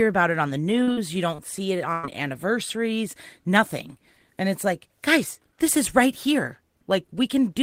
about it on the news. You don't see it on anniversaries, nothing. And it's like, guys, this is right here. Like, we can do